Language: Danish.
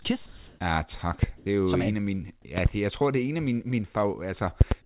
Kiss. Ja, tak. Det er jo Som en af mine... Ja, det, jeg tror, det er en af mine, mine fag... Altså,